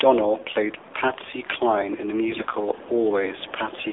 McDonough played Patsy Cline in the musical "Always...Patsy